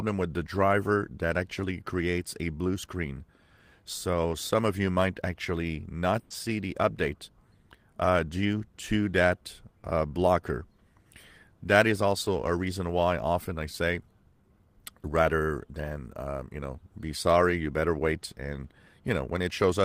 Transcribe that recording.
with the driver that actually creates a blue screen so some of you might actually not see the update uh, due to that uh, blocker that is also a reason why often I say rather than um, you know be sorry you better wait and you know when it shows